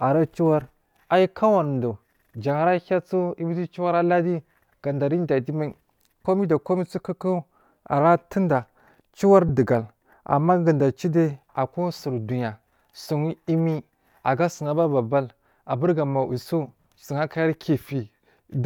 ara ciwar kowani du ara hiyasou vidu ciwar ara ladi kowani du jan arahiyaso uvidu ciwar ara laadi komai da komai so ara tuda ciwar dugal ammagada aciwo de aku sur duya sun uimi aga sun abari ba bal abur ga mawiyu so sun a kayar kifi